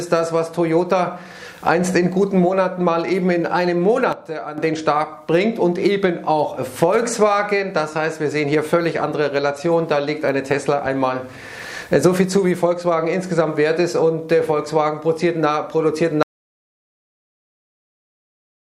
ist das, was Toyota einst in guten Monaten mal eben in einem Monat äh, an den Start bringt und eben auch Volkswagen. Das heißt, wir sehen hier völlig andere Relationen. Da liegt eine Tesla einmal äh, so viel zu, wie Volkswagen insgesamt wert ist und der Volkswagen produziert, na, produziert nach